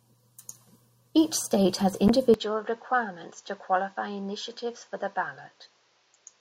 Each state has individual requirements to qualify initiatives for the ballot.